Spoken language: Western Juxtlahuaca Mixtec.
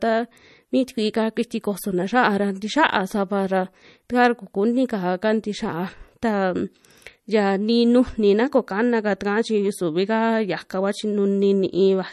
taa mi tikui'ka kuiti kosona xia'a ra ntixia sava ra, takaa ra kokuni kaa'ka ntixia taa yia ni nujunina koo kana'ka taka chi suvika yaka kua chi nuni ni'i vaxi